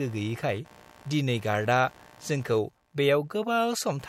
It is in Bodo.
गैयैखाय, दिनै गार्डआ जोंखौ बेयाव गोबाव सम